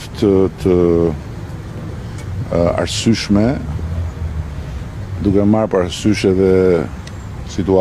të, arsyshme duke marë për arsyshe dhe situatën